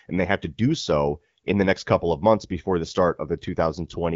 and they have to do so in the next couple of months before the start of the 2020